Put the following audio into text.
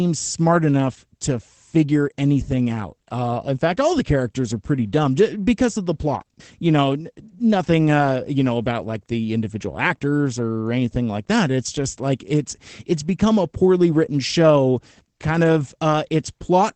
seems smart enough to figure anything out. Uh, in fact, all the characters are pretty dumb because of the plot. You know, n- nothing. Uh, you know about like the individual actors or anything like that. It's just like it's it's become a poorly written show. Kind of, uh, it's plot